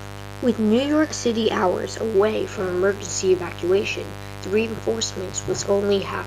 With New York City hours away from emergency evacuation, the reinforcement was only